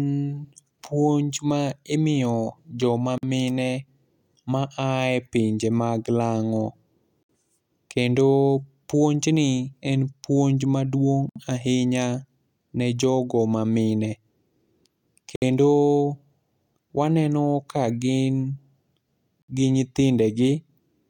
puonj ma imiyo jomamine ma ae pinje mag lang'o. Kendo puonj ni en puonj maduong' ahinya ne jogo mamine. Kendo waneno ka gin gi nyithindegi